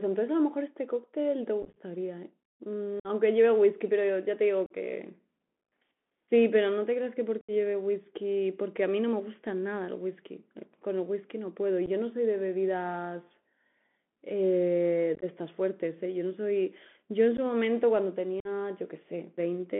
entonces a lo mejor este cóctel te gustaría, ¿eh? Mm, aunque lleve whisky, pero yo ya te digo que... Sí, pero no te creas que porque lleve whisky, porque a mí no me gusta nada el whisky. Eh, Con el whisky no puedo. y Yo no soy de bebidas... eh, de estas fuertes, ¿eh? Yo no soy, yo en su momento cuando tenía, yo qué sé, veinte